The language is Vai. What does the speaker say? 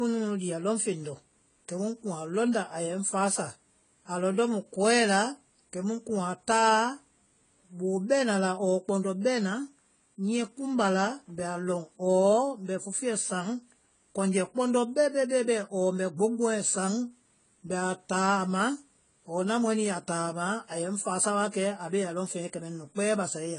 munu lia lɔŋ feŋ lɔ, kɛmu ŋ kuŋ a lɔŋ nda a yɛ ŋ fáa sa, a lɔndɔ́ mu kɔɛ la kɛmu ŋ kuŋ a táa bóó bɛna la ɔɔ kpɔndɔ bɛna nyiɛ kuŋmbá la mbɛ a lɔŋ ɔɔ bɛ fúfuɛ saŋ kɔnyɛ kpɔndɔ bɛɛ, bɛɛ, bɛ́ɛ ɔɔ mbɛ gboŋgboŋɛ saŋ mbɛ a táa a ma, ɔɔ na mɔɛ nu ya a ma a yɛ ŋ fáa sa wa kɛ a bea lɔŋ feŋɛ kɛmɛ nu kpɛ́ɛ basae